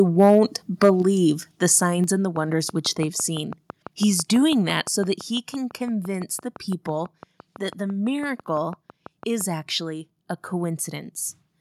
won't believe the signs and the wonders which they've seen. He's doing that so that he can convince the people that the miracle is actually a coincidence.